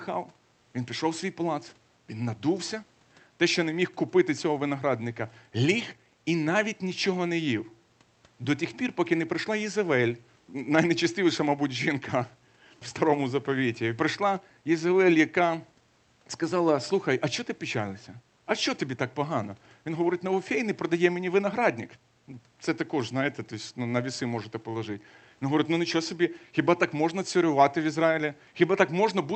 Ахав? Він пішов в свій палац, він надувся, те, що не міг купити цього виноградника, ліг і навіть нічого не їв. До тих пір, поки не прийшла Єзавель, найнечистивіша, мабуть, жінка в старому заповіті. прийшла Єзавель, яка сказала: Слухай, а чого ти печалися? А що тобі так погано? Він говорить, Науфей не продає мені виноградник. Це також, знаєте, тобто, ну, на віси можете положити. Він ну, говорить, ну нічого собі, хіба так можна царювати в Ізраїлі? Хіба так можна бути